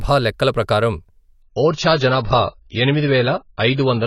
లెక్కల ప్రకారం, ఓర్చా జనాభా ఎనిమిది వేల ఐదు వందల